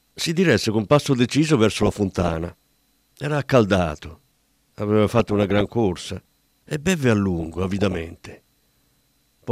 si diresse con passo deciso verso la fontana. Era accaldato, aveva fatto una gran corsa e beve a lungo, avidamente.